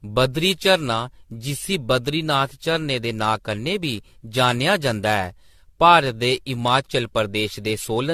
बद्री झरना, जिस्सी बद्रीनाथ झरने दे नांऽ कन्नै बी जानेआ जंदा ऐ, भारत दे हिमाचल प्रदेश दे सोलन